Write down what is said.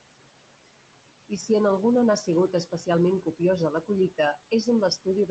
I si en alguna n'ha sigut especialment copiosa la collita, és en l'estudi